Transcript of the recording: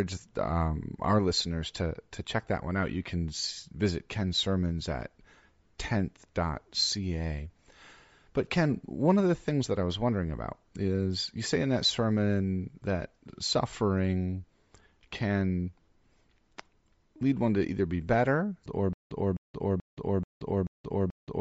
um, our listeners to to check that one out. You can visit Ken's sermons at tenth.ca. But Ken, one of the things that I was wondering about is you say in that sermon that suffering can lead one to either be better or